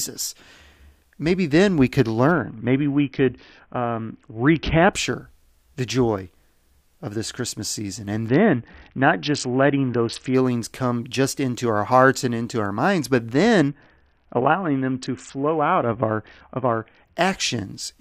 Maybe then we could learn. Maybe we could um, recapture the joy of this Christmas season. And then not just letting those feelings come just into our hearts and into our minds, but then allowing them to flow out of our of our actions